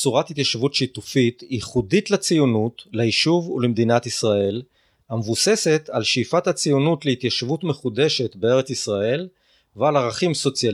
צורת התיישבות שיתופית ייחודית לציונות, ליישוב ולמדינת ישראל, המבוססת על שאיפת הציונות להתיישבות מחודשת בארץ ישראל ועל ערכים